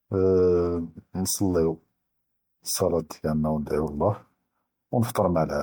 ו נוסליו אלסלאה דיאלנא ונדעיו אללה, ו נפטאר מע